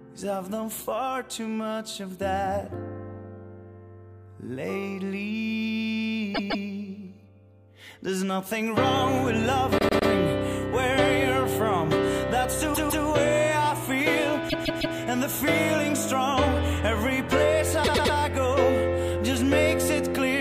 Cause I've done far too much of that lately. There's nothing wrong with loving where you're from. That's too feeling strong Every place I go just makes it clear